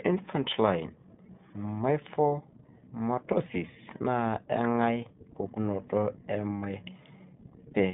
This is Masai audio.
infantile myofibromatosis na engae pukunoto e myopericytoma.